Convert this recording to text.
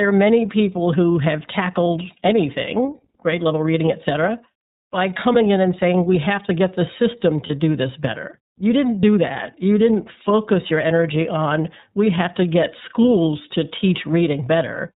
There are many people who have tackled anything, grade level reading, etc., by coming in and saying, we have to get the system to do this better. You didn't do that. You didn't focus your energy on, we have to get schools to teach reading better.